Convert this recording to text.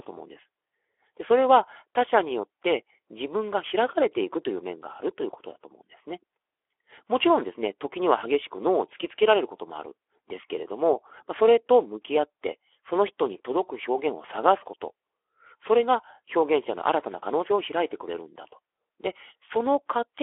と思うんです。で、それは他者によって自分が開かれていくという面があるということだと思うんですね。もちろんですね、時には激しく脳を突きつけられることもある。ですけれども、まあ、それと向き合って、その人に届く表現を探すこと。それが表現者の新たな可能性を開いてくれるんだと。で、その過